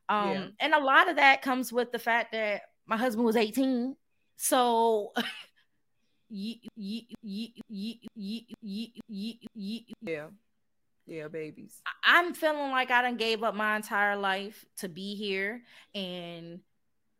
Um, yeah. and a lot of that comes with the fact that my husband was 18. So Yeah. Yeah, babies. I'm feeling like I done gave up my entire life to be here and